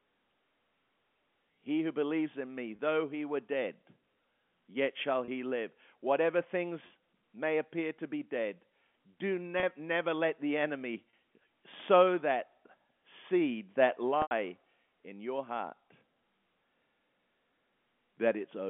He who believes in me, though he were dead, yet shall he live. Whatever things may appear to be dead, do ne- never let the enemy sow that seed, that lie in your heart that it's